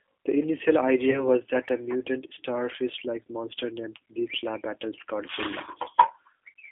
The initial idea was that a mutant starfish-like monster named Deathla battles Godzilla.